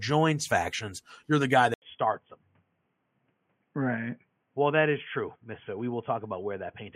joins factions, you're the guy that starts them. Right. Well, that is true, Misfit. We will talk about where that painting